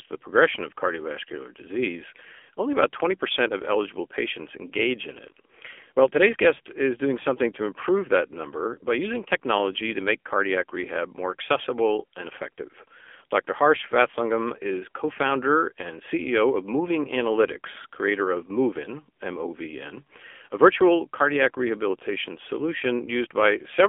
the progression of cardiovascular disease, only about 20% of eligible patients engage in it. Well, today's guest is doing something to improve that number by using technology to make cardiac rehab more accessible and effective. Dr. Harsh Vathsangam is co founder and CEO of Moving Analytics, creator of Movn, M O V N, a virtual cardiac rehabilitation solution used by several